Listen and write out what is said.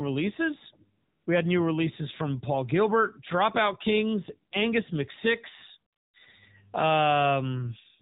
releases. We had new releases from Paul Gilbert, Dropout Kings, Angus McSix, um,